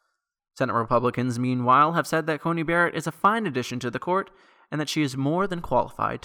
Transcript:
Senate Republicans, meanwhile, have said that Coney Barrett is a fine addition to the court and that she is more than qualified